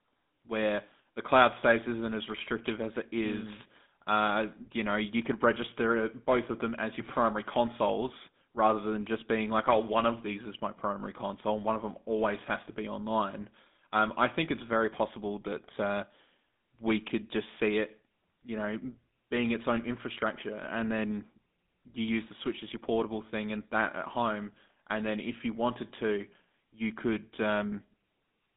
where the cloud saves isn't as restrictive as it is, mm. uh, you know, you could register uh, both of them as your primary consoles rather than just being like, oh, one of these is my primary console and one of them always has to be online. Um, I think it's very possible that uh, we could just see it, you know, being its own infrastructure and then you use the Switch as your portable thing and that at home. And then if you wanted to, you could um,